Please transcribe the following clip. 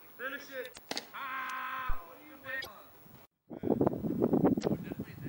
Böyle şey.